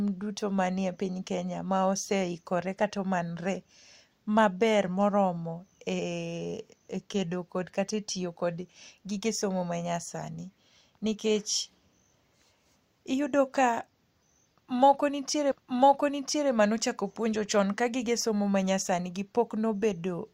duto manie piny Kenya ma oseikore katomanre maber moromo e ekedo kate tiyo kod gige somo ma nyasani. Nikech, iyudo ka moko nitiere manochako puonjo chon ka gige somo ma nyasani gi pok nobedo